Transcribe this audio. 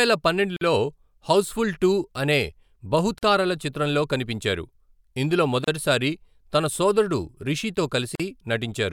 పన్నెండులో 'హౌస్ఫుల్ టు ' అనే బహుతారల చిత్రంలో కనిపించారు, ఇందులో మొదటిసారి తన సోదరుడు రిషితో కలిసి నటించారు.